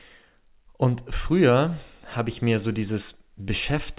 Und früher habe ich mir so dieses